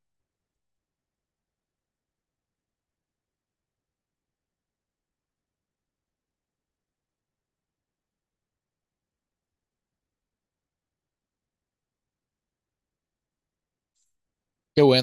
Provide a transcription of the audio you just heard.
Qué